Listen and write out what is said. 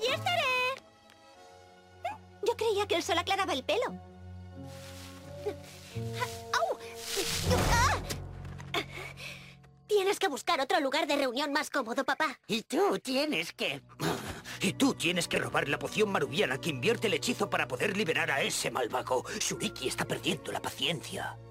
estaré! Yo creía que el sol aclaraba el pelo. Tienes que buscar otro lugar de reunión más cómodo, papá. Y tú tienes que... Y tú tienes que robar la poción marubiana que invierte el hechizo para poder liberar a ese malvago. Shuriki está perdiendo la paciencia.